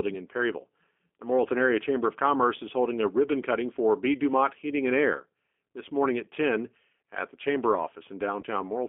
in Perryville. The Morrilton Area Chamber of Commerce is holding a ribbon cutting for B. Dumont Heating and Air this morning at 10 at the Chamber office in downtown Morrilton.